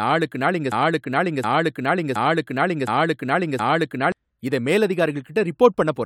நாளுக்கு நாள் இங்க இதை மேலதிகாரிகள் கிட்ட ரிப்போர்ட் பண்ணப்